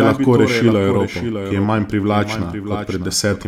Kaj bi torej lahko rešilo Evropo, ki je manj privlačna kot